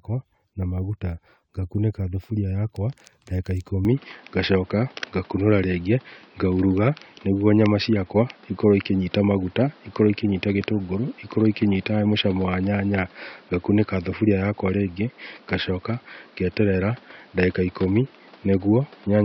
gĩakwa na maguta. Ngakunĩka thaburia yakwa ndagĩka ikũmi ngacoka ngakunĩka rĩngĩ, ngauruga nĩguo nyama ciakwa cikorwo ikĩnyita maguta, ikorwo ikĩnyita gĩtũngũrũ, ikorwo ikĩnyita mũcamo wa nyanya. Ngakunĩka thaburia yakwa rĩngĩ, ngacoka ngeterera ndagĩka ikũmi nĩguo nyanya